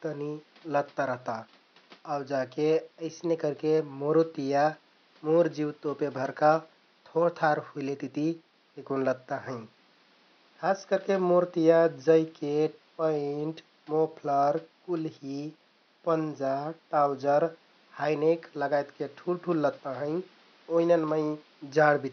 तहनि लत्ता रहता आउ जाके अइसने करके मोरो तिया मोर जिउ तोपे भरका थोरथार हुइलेतिति फेकुन लत्ता हैं । खास करके मोर तिया जैकेट, पैन्ट, मोफलर, कुल्हि, पन्जा, टाउजर, हाइनेक लगायतके ठुल्ह ठुल्ह लत्ता हैं, ओइनन मै जाडबिचा